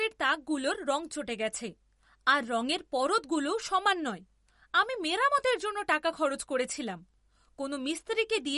তাকগুলোর রং চটে গেছে, আর রঙের পরতগুলোও সমান নয়। আমি মেরামতের জন্য টাকা খরচ করেছিলাম, কোনো মিস্ত্রিকে দিয়ে